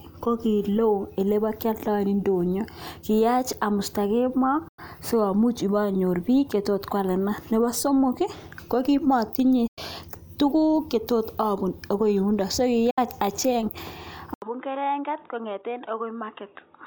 kokiloo ndonyo elepokioldoen kiyach amusta kemoo sikomuch iponyor biik chetot kwalenan nepo somok ii kokimotinye tuguk chetot obun agoi yundo so kiyach acheng abun keldo kongeten yuu agoi ndonyo